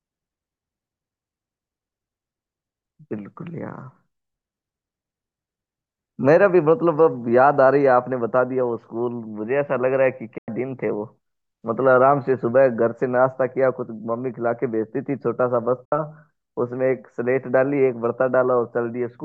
बिल्कुल यार मेरा भी मतलब अब याद आ रही है आपने बता दिया वो स्कूल मुझे ऐसा लग रहा है कि क्या दिन थे वो मतलब आराम से सुबह घर से नाश्ता किया कुछ मम्मी खिला के भेजती थी छोटा सा बस्ता उसमें एक स्लेट डाली एक बर्ता डाला और चल दिए स्कूल